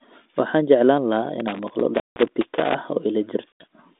Waxaan jeclaan lahaa inaan maqlo pika ah oo ila jirta